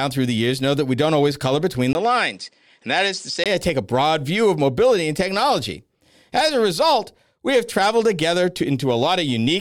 down through the years know that we don't always color between the lines. And that is to say, I take a broad view of mobility and technology. As a result, we have traveled together to, into a lot of unique